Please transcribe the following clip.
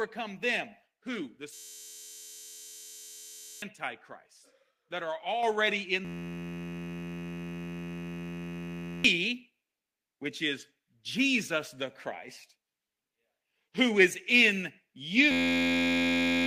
overcome them. Who? The Antichrist that are already in he, which is Jesus the Christ, who is in you